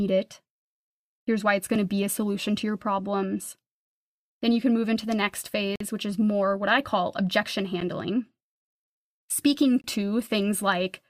it. Here's why it's going to be a solution to your problems. Then you can move into the next phase, which is more what I call objection handling, speaking to things like